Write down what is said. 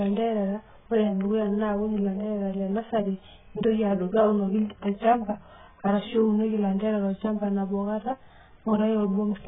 ilanderera:Ore enedukuya naa aaun ilanterera te nasari nintoki adotu aunoki olchamba, arashu iunoki ilanterera olchamba nabokataa, ng'urai orbokis